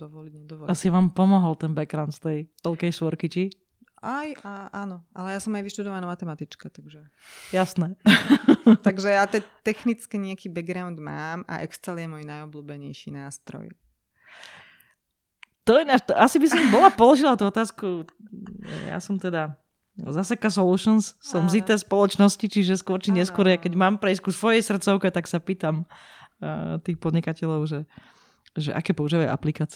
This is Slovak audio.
dovoliť, nedovoliť. Asi vám pomohol ten background z tej toľkej švorky, či? Aj, a, áno. Ale ja som aj vyštudovaná matematička, takže... Jasné. takže ja te- technicky nejaký background mám a Excel je môj najobľúbenejší nástroj. To je náš, asi by som bola položila tú otázku. Ja som teda No, Zaseka Solutions, som zita spoločnosti, čiže skôr či neskôr, ja keď mám prejsť svojej srdcovke, tak sa pýtam uh, tých podnikateľov, že, že aké používajú aplikácie,